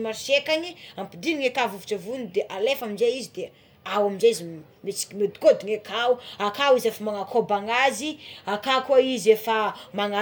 akagny ampidirigny ka vovo-tsavony de alefa ndray izy de ao ndray izy mis miodikodina aka aka izy avy manakobana azy akao koa izy efa manary